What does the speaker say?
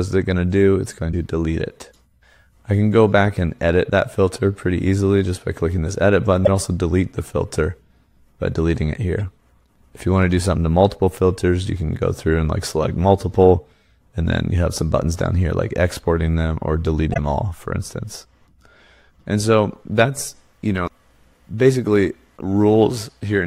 is it going to do? It's going to delete it. I can go back and edit that filter pretty easily just by clicking this edit button also delete the filter by deleting it here. If you want to do something to multiple filters you can go through and like select multiple and then you have some buttons down here like exporting them or deleting them all for instance. And so that's you know basically rules here